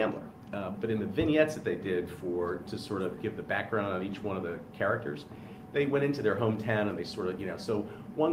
Ambler, uh, but in the vignettes that they did for to sort of give the background on each one of the characters, they went into their hometown and they sort of, you know, so one